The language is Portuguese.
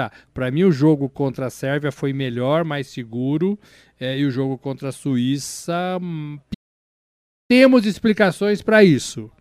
Para mim, o jogo contra a Sérvia foi melhor, mais seguro, é, e o jogo contra a Suíça, hum, Temos explicações para isso.